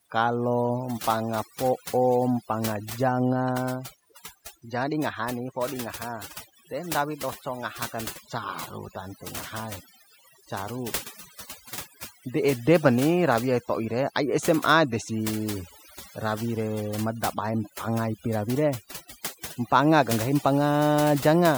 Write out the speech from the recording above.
kalo mpanga fo'o mpanga janga jan di ngaha ni fo'o di ngaha de ndawi doco ngaha kan caru tantu ngahae caru de edepani rawi ai to'i re ai esem a desi rawi de ma dabae mpanga ipi rawi re mpanga ka nggahim mpanga janga